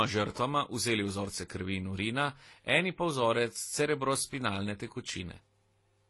žrtvama vzeli vzorce krvi in urina, eni pa vzorec cerebrospinalne tekočine.